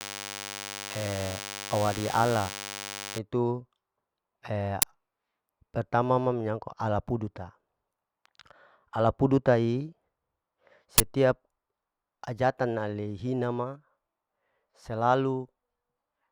awadi ala, itu pertama ma menyangkut ala pudu ta, ala pudu tai setiap hajatan aleihina ma selalu